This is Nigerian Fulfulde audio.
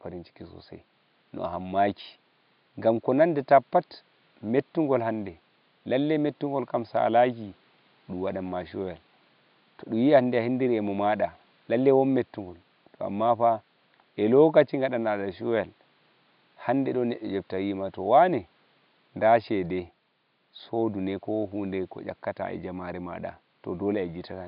farinciki sosai no a hammaki gan nko nan da data fat mettugol hanɗe lallai mettugol gam salaki ɗum wadamma shiyal to dunyi hunde domo wada lallai mettugol to amma fa enon gadantegol to ɗum yi hande a hendiri eh mimaɗa to lallai won mettugol amma pa eh lokaci dun mannuma shoyal sai dum yima wane da shedi sodune ko hude eh koƴakkata eh jemmare maɗa to dole a yejjitata